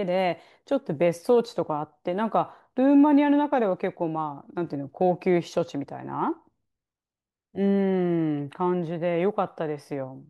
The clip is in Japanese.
で、ちょっと別荘地とかあって、なんかルーマニアの中では結構まあ、なんていうの、高級避暑地みたいな。うーん、感じで良かったですよ。